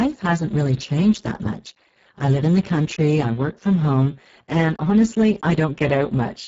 life hasn't really changed that much, I live in the country, I work from home, and honestly, I don't get out much.